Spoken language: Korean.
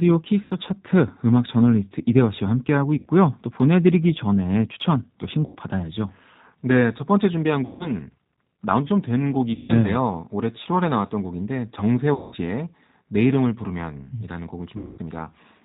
라디오 키스터 차트 음악 저널리스트 이대화 씨와 함께하고 있고요. 또 보내드리기 전에 추천 또 신곡 받아야죠. 네, 첫 번째 준비한 곡은 나온 지좀 된 곡이긴 한데요. 네. 올해 7월에 나왔던 곡인데 정세훈 씨의 내 이름을 부르면이라는 곡을 준비했습니다.